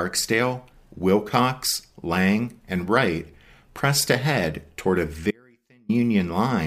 Barksdale, Wilcox, Lang, and Wright, pressed ahead toward a very Union line